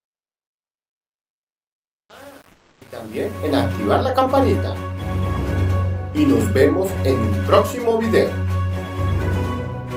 en suscribirte a mi canal. Ah, y también en activar la campanita. Y nos vemos en un próximo video.